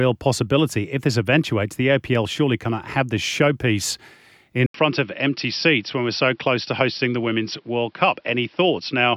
real possibility if this eventuates the apl surely cannot have this showpiece in front of empty seats when we're so close to hosting the Women's World Cup. Any thoughts? Now,